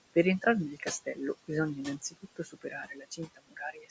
Per entrare nel castello bisogna innanzitutto superare la cinta muraria